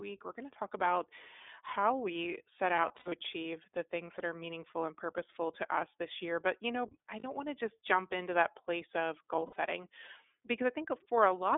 week. We're going to talk about how we set out to achieve the things that are meaningful and purposeful to us this year. But, you know, I don't want to just jump into that place of goal setting because I think for a lot